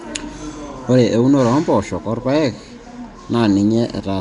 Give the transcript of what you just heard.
Ore eunore oo mpoosho orpaek aa MD naaninye